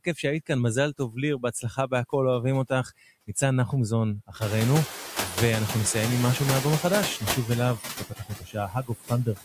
כיף שהיית כאן, מזל טוב ליר, בהצלחה בהכל, אוהבים אותך. ניצן נחומזון אחרינו, ואנחנו נסיים עם משהו מהאלבום החדש, נשוב אליו, איתו פתחנו את השעה, Hug of Thunder,